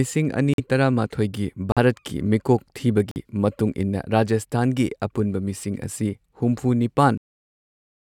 ꯂꯤꯁꯤꯡ ꯑꯅꯤ ꯇꯔꯥꯃꯥꯊꯣꯏꯒꯤ ꯚꯥꯔꯠꯀꯤ ꯃꯤꯀꯣꯛ ꯊꯤꯕꯒꯤ ꯃꯇꯨꯡ ꯏꯟꯅ ꯔꯥꯖꯁꯊꯥꯟꯒꯤ ꯑꯄꯨꯟꯕ ꯃꯤꯁꯤꯡ ꯑꯁꯤ ꯍꯨꯝꯐꯨ ꯅꯤꯄꯥꯟ,